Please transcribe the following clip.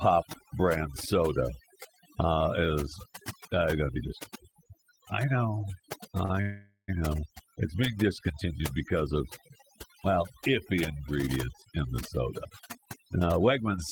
Pop brand soda. Uh, is uh, going to be discontinued. I know, I know. It's being discontinued because of, well, iffy ingredients in the soda. Now, Wegman